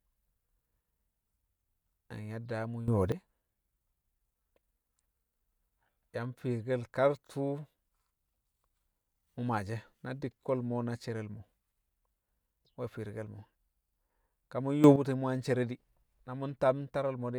nang yadda mu̱ nyo̱o̱ de̱. Yang fi̱i̱rke̱l kar tṵṵ kṵ maashi̱ e̱ na di̱kko̱l mo̱ na cerel mo̱ we̱ fi̱i̱rke̱l mo̱, ka mṵ nyu̱u̱ bṵti̱ mṵ yang cere di̱, na mṵ ntab taral mo̱ yang